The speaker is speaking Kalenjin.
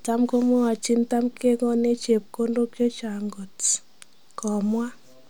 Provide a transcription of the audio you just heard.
tamko mwachin ' tamkekonech chepkondook chechang kot.," komwaa